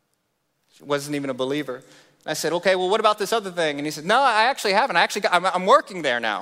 She wasn't even a believer. I said, okay, well, what about this other thing? And he said, no, I actually haven't. I actually got, I'm, I'm working there now.